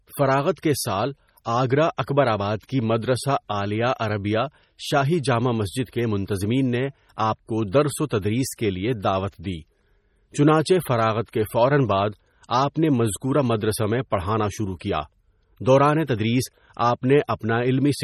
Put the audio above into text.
فراغت کےسال آگرہ اکبرآباد کی مدرسہ عالیہ عربیہ شاہی جامع مسجد کے منتظمین نے آپ کو درس وتدریس کے لئے دعوت دی، چنانچہ فراغت کےفوراً بعد آپ نے مذکورہ مدرسہ میں پڑھانا شروع کیا، دوران تدریس آپ نے اپناعلمی